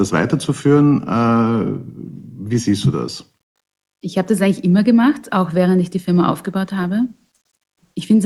das weiterzuführen? Äh, wie siehst du das? Ich habe das eigentlich immer gemacht, auch während ich die Firma aufgebaut habe. Ich finde es